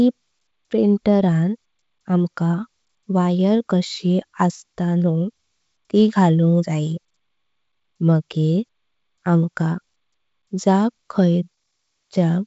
प्रिंटरां आमका वायर कशे अस्तात। व्हू ते घालुंक जाएं मगेर आमका जा खायच्या